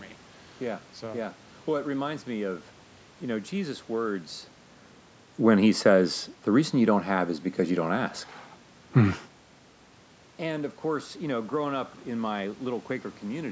me. Yeah. So yeah. Well, it reminds me of, you know, Jesus' words when he says, "The reason you don't have is because you don't ask." Hmm. And of course, you know, growing up in my little Quaker community,